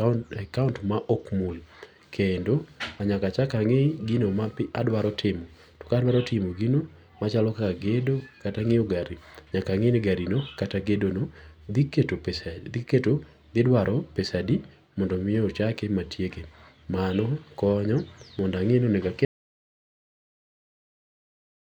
account e account ma ok mul. Kendo nyaka achak ang'i gino ma adwadro timo to ka adwaro timo gino machalo kaka gedo kata ng'iew gari, nyaka ang'e ni gari no kata gedo no dhi keto pesa adi, dhi keto, dhi dwaro pesa adi mondo omiyo chake matieke. Mano konyo mondo ang'e ni onego aket